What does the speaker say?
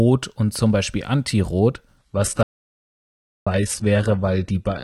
rot und zum Beispiel antirot, was dann weiß wäre, weil die,